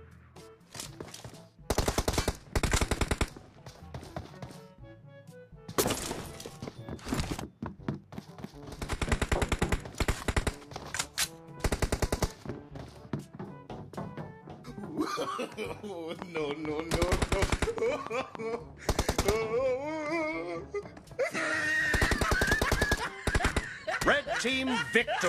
oh, no, no, no, no. Red team victory.